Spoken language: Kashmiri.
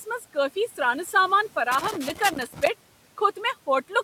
منٛز کٲفی سرانہٕ سامان فراہم نہٕ کرنس پٮ۪ٹھ کھوٚت مےٚ ہوٹلک